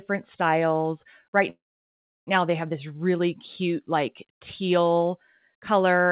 different styles. Right now, they have this really cute, like teal color